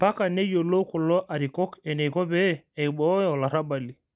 Mpaka neyiolou kulo arikok eneiko pee eibooyo larabali